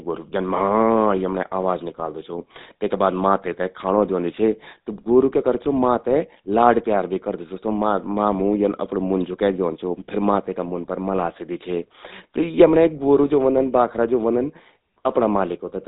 ग्वोरू। जन मां...यमण्यें आवाज निकलदु छो। तेका बाद मां तेते खाणों द्योंदि छे। त ग्वोरु क्या करदू छो, स्वो मां ते लाड प्यार भी करद छो। मां मूं यन करी ते अपणूं मुन झुके द्योंद छो, फिर मां तेकू मुन मलासदि छे। त यमण्यें ग्वोरु अर बाखरा ज्वो ह्वोंदन, सि अपणां मालिक ते